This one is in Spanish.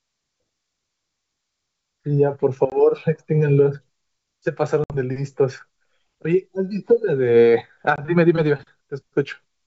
Y ya, por favor, extínganlos. Se pasaron de listos. Oye, ¿has visto la de...? Ah, dime, dime, dime. Te escucho.